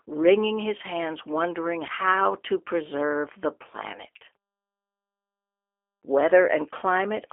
wringing his hands, wondering how to preserve the planet. Weather and climate